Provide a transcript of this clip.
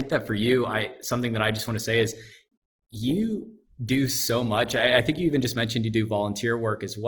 that for you, I something that I just want to say is you do so much. I, I think you even just mentioned you do volunteer work as